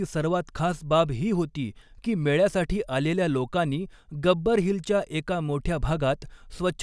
सर्वात खास बाब ही होती की मेळ्य़ासाठी आलेल्या लोकानी गब्बर हिलच्या एका मोठ्या भागात स्वच्छता